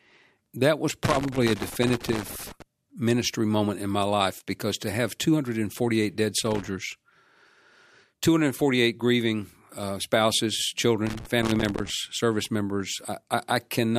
That was probably a definitive ministry moment in my life because to have 248 dead soldiers, 248 grieving uh, spouses, children, family members, service members. I, I, I, cannot